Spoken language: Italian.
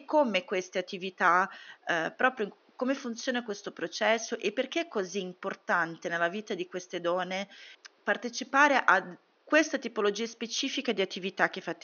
come queste attività, eh, proprio come funziona questo processo e perché è così importante nella vita di queste donne partecipare a questa tipologia specifica di attività che fate